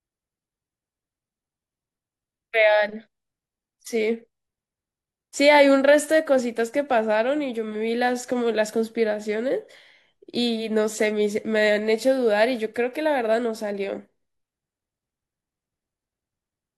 Real. Sí. Sí, hay un resto de cositas que pasaron y yo me vi las, como las conspiraciones y no sé, me, hice- me han hecho dudar y yo creo que la verdad no salió.